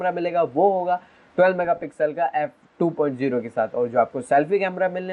मिलेगा वो होगा 12 मेगापिक्सल का एफ जीरो के साथ और जो आपको सेल्फी कैमरा मिलने